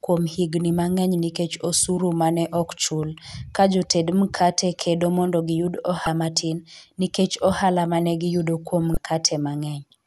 kuom higini mang'eny nikech osuru ma ne ok ochul, ka joted mkate kedo mondo giyud ohala matin nikech ohala ma ne giyudo kuom makate mang'eny.